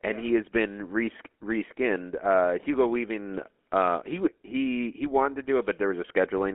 And yeah. he has been resk- reskinned. Uh, Hugo Weaving, he he he wanted to do it, but there was a scheduling